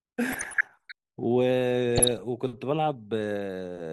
و... وكنت بلعب آه،